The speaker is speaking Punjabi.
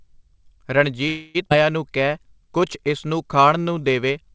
ਰਣਜੀਤ ਮਾਇਆ ਨੂੰ ਕਹਿ ਕੁਛ ਇਸ ਨੂੰ ਖਾਣ ਨੂੰ ਦੇਵੇ,